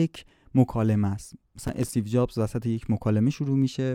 مکالمه است مثلا استیو جابز وسط یک مکالمه شروع میشه